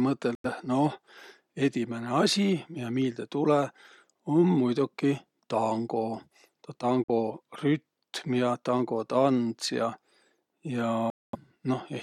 mõtõldöh, noh, edimäne asi, miä miilde tulõ, um muidoki tango. Tuu tango rütm ja tango tands ja. Noh ja